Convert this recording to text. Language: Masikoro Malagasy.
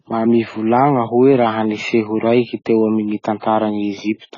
Mba mivolagna hoe raha-niseho raiky teo amy gny tantaran'i Ezipta?